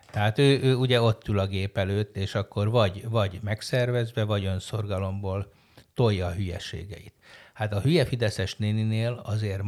Tehát ő, ő ugye ott ül a gép előtt, és akkor vagy, vagy megszervezve, vagy önszorgalomból tolja a hülyeségeit. Hát a hülye Fideszes néninél azért